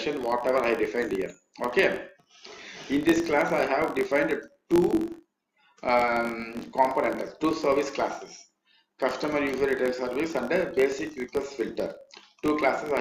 whatever i defined here okay in this class i have defined two um, components two service classes customer user detail service and a basic request filter two classes i